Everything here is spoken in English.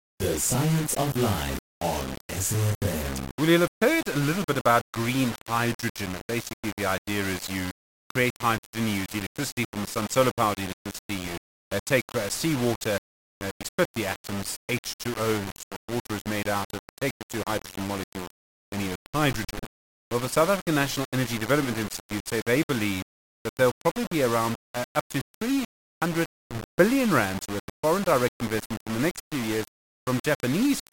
The Science of Life on SAFM. Well, you'll have heard a little bit about green hydrogen, and basically the idea is you create hydrogen, you use electricity from the sun, solar powered electricity, you uh, take uh, seawater, uh, you split the atoms, H2O is what water is made out of, you take the two hydrogen molecules, and you have hydrogen. Well, the South African National Energy Development Institute say they believe that there'll probably be around uh, up to three. 100 billion rands worth of foreign direct investment in the next few years from Japanese